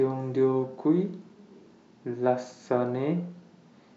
Deodeok Gui and